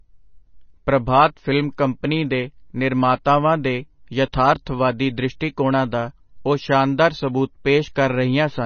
ਪ੍ਰਭਾਤ film company ਦੇ ਨਿਰਮਾਤਾਵਾਂ ਦੇ ਯਥਾਰਥਵਾਦੀ ਦ੍ਰਿਸ਼ਟੀਕੋਣਾਂ ਦਾ ਉਹ ਸ਼ਾਨਦਾਰ ਸਬੂਤ ਪੇਸ਼ ਕਰ ਰਹੀਆਂ